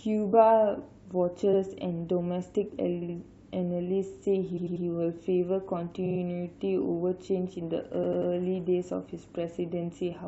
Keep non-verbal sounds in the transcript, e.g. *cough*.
Cuba watchers and domestic *unintelligible* analysts say he will favour continuity over change in the early days of his presidency